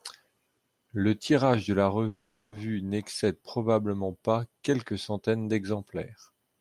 Le tirage de la revue n'excède probablement pas quelques centaines d'exemplaires.